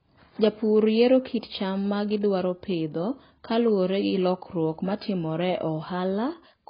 Jopur yiero kit cham ma gidwaro pidho kaluwore gi lokruok ma timore e ohala